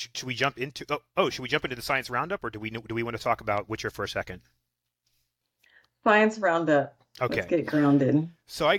should we jump into? Oh, oh, should we jump into the science roundup, or do we do we want to talk about Witcher for a second? science roundup. Okay. Let's get grounded. So I